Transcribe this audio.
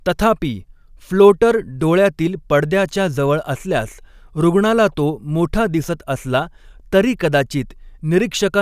तथापि, फ्लोटर डोळयातील पडद्याच्या जवळ असल्यास, रुग्णाला तो मोठा दिसत असला तरी कदाचित निरीक्षकांना